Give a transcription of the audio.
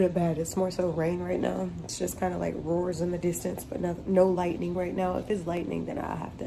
bad. It's more so rain right now. It's just kind of like roars in the distance, but no, no lightning right now. If it's lightning, then I have to